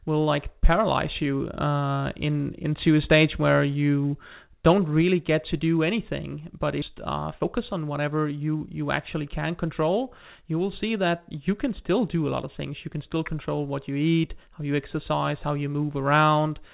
will like paralyze you uh, in into a stage where you don't really get to do anything. But if just uh, focus on whatever you you actually can control, you will see that you can still do a lot of things. You can still control what you eat, how you exercise, how you move around,